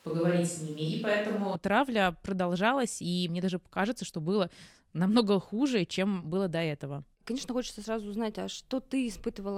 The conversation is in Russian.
поговорить с ними. И поэтому травля продолжалась, и мне даже кажется, что было намного хуже, чем было до этого. Конечно, хочется сразу узнать, а что ты испытывала